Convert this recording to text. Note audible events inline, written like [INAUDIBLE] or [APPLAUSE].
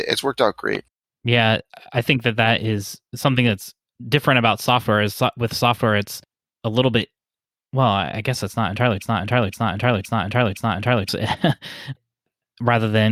it's worked out great. Yeah, I think that that is something that's different about software. Is so- with software, it's a little bit. Well, I guess that's not entirely [LAUGHS] rather than